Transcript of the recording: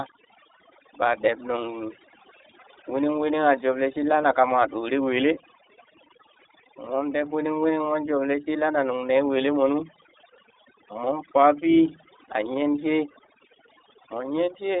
ɓaa ɗep nung wining wining aa jublee shi lana ka mo ɗoree wele, moon deb wining wining moon joblee shi lana nuŋ nee wele moo nu. moon fa bii aa yenshe mon yenshee